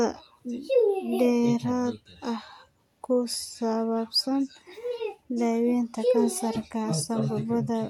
dheeraad ah oo ku saabsan daawaynta kansarka sambabada